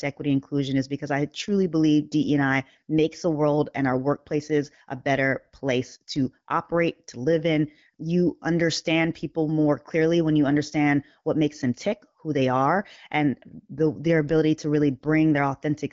equity, inclusion is because I truly believe DEI makes the world and our workplaces a better place to operate, to live in. You understand people more clearly when you understand what makes them tick, who they are and the, their ability to really bring their authentic